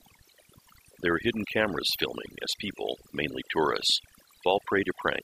There are hidden cameras filming as people, mainly tourists, fall prey to